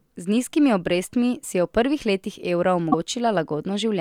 Z nizkimi obrestmi si je v prvih letih evra omogočila lagodno